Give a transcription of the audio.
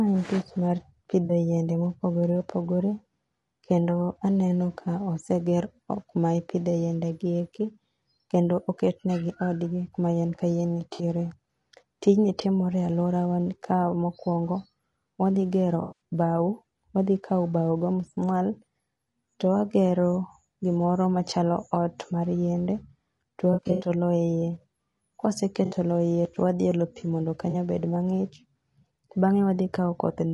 en tich mar pidho yiende mopogore opogore kendo aneno ka oseger ot ma ipidhe yiende gi. Kendo oketnegi odni kuma yien ka yien nitiere. Tijni timore e aluora wa gikaw mokuongo wadhi gero bao, wadhi kao bao gi omusmal to wagero gimoro machalo ot mar yiende to waketo loo eiye ,kawaseketo loo e iye to wadhi olo pii mondo kanyo obed mangich, bang'e wadhi kao koth